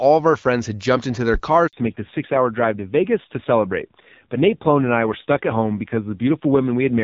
all of our friends had jumped into their cars to make the six hour drive to Vegas to celebrate. But Nate Plone and I were stuck at home because the beautiful women we had